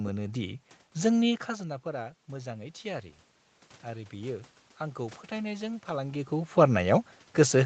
मोनो दि जोंनि खाजोनाफोरा मोजाङै थियारि, आरो बियो आंखौ फोथायनायजों फालांगिखौ फुवारनायाव गोसो